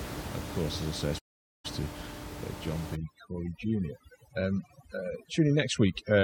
And of course, as I say, to uh, John B. Corey Jr. Um, uh, tune in next week.